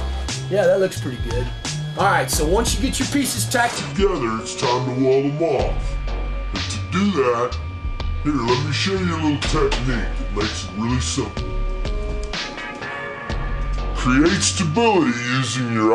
Yeah, that looks pretty good. Alright, so once you get your pieces tacked together, it's time to weld them off. And to do that, here, let me show you a little technique that makes it really simple. Create stability using your